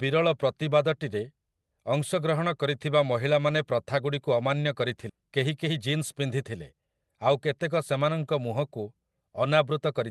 ବିରଳ ପ୍ରତିବାଦଟିରେ ଅଂଶଗ୍ରହଣ କରିଥିବା ମହିଳାମାନେ ପ୍ରଥାଗୁଡ଼ିକୁ ଅମାନ୍ୟ କରିଥିଲେ, କେହି କେହି ଜିନ୍ସ୍ ପିନ୍ଧିଥିଲେ, ଆଉ କେତେକ ସେମାନଙ୍କ ମୁହଁକୁ ଅନାବୃତ କରିଥିଲେ